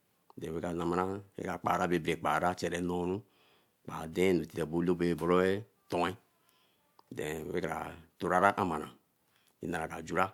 then ra ka namaria, kpara babee kpara, wen nnooru kpa denu tite bae boron towen then ra kara tora amaron nnora ka lura,